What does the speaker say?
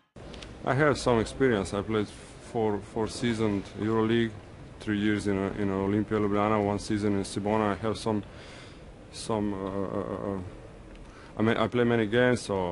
I have some experience. I played four four seasons EuroLeague, three years in a, in Olimpia Ljubljana, one season in Cibona. I have some some. Uh, uh, uh, I mean, I play many games, so